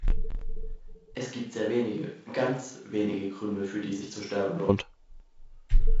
Es gibt sehr wenige, ganz wenige Gründe, für die es sich zu sterben lohnt.